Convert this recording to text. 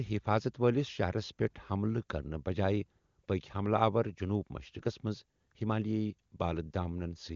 حفاظت وٲلِس شہرس پیٹھ حملہٕ كرنہٕ بجایہ پكۍ حملہٕ آور جنوب مشرِقس منز ہِمالیٲیی بالہٕ دامنن